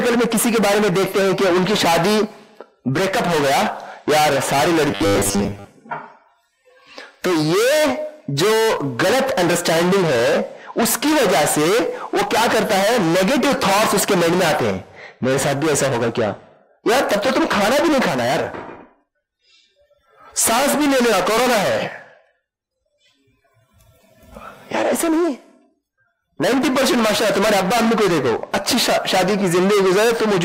में किसी के बारे में देखते हैं कि उनकी शादी ब्रेकअप हो गया यार सारी लड़कियां ऐसी हैं तो ये जो गलत अंडरस्टैंडिंग है उसकी वजह से वो क्या करता है नेगेटिव थॉट्स उसके माइंड में आते हैं मेरे साथ भी ऐसा होगा क्या यार तब तो तुम खाना भी नहीं खाना यार सांस भी ले लेना कोरोना है यार ऐसा नहीं है परसेंट माशा तुम्हारे अब्बा अम्मी को देखो अच्छी शा, शादी की जिंदगी गुजारे तुम वजूद